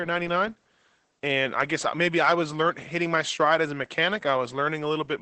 '99, and I guess uh, maybe I was learn hitting my stride as a mechanic. I was learning a little bit